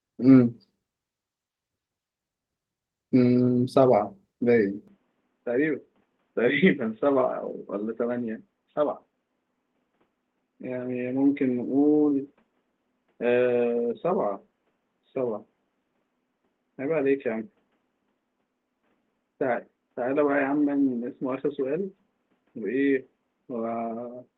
امم امم سبعه باين تقريبا تقريبا سبعه أو- ولا ثمانيه سبعه يعني ممكن نقول آه سبعه سبعة عيب عليك يا عم تعال تعالى بقى يا عم من اسمه آخر سؤال وإيه وهقطعك